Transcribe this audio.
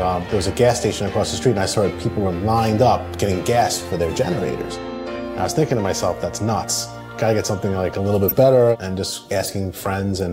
um, there was a gas station across the street, and I saw people were lined up getting gas for their generators. And I was thinking to myself, that's nuts. Gotta get something like a little bit better. And just asking friends